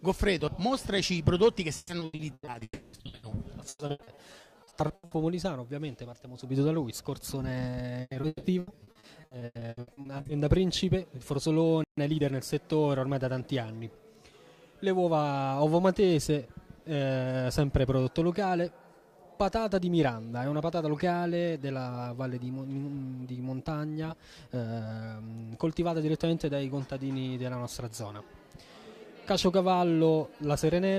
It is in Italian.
Goffredo, mostraci i prodotti che saranno utilizzati questo menù. Assolutamente. Tartufo Molisano, ovviamente, partiamo subito da lui, scorzone nero estivo, eh, azienda principe, il frosolone, leader nel settore ormai da tanti anni. Le uova ovo matese, eh, sempre prodotto locale, patata di Miranda, è una patata locale della Valle di, di Montagna, eh, coltivata direttamente dai contadini della nostra zona caciocavallo La Serenella,